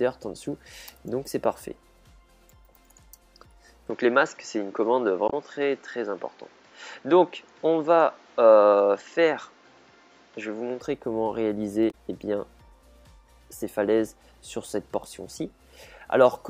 dirt en dessous, donc c'est parfait. Donc les masques, c'est une commande vraiment très très importante. Donc, on va euh, faire... Je vais vous montrer comment réaliser eh bien, ces falaises sur cette portion-ci. Alors,